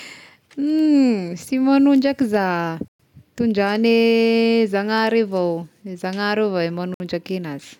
Tsy magnodraky zah, tondrahagne Zanahary avao io, Zanahary avao i manondraka